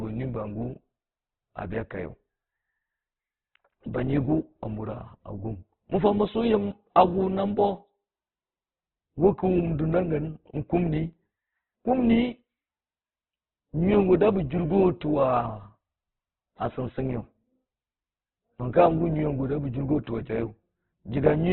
nui hangʊ a be kaiyʊ, ba nyigʊ a mura hum, mən faʊ mən sʊ yəm agʊ naam bo, wʊ kə wʊm dunda gən ni kumni, kumni nyuiya gʊ da bə jʊrgo wʊ tə wa sʊngsɨnga giyʊ, bəng kə hangʊ nyʊi ya gʊ da bə jʊrgowu tə wa jwiyʊ bəgga